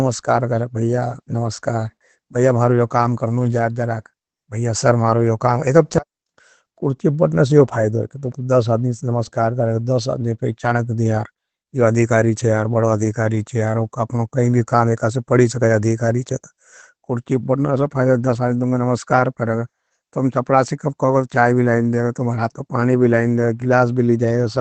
कूर्चि पर बैठने को यू फायदा है, तुम चपरासी को कहोगे चाय भी लाएगा, पानी भी लाएगा,